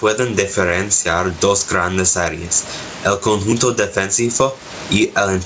pueden diferenciar dos grandes áreas: el conjunto defensivo y el